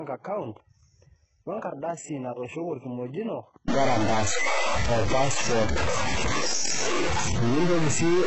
account wenkardasi natooshoki orkimojino garantas o passport ninyoki sii